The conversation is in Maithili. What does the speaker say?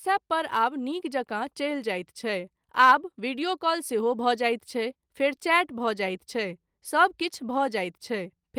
पर आब नीक जकाँ चलि जाइत छै, आब विडियो कॉल सेहो भऽ जाइत छै, फेर चैट भऽ जाइत छै, सबकिछु भऽ जाइत छै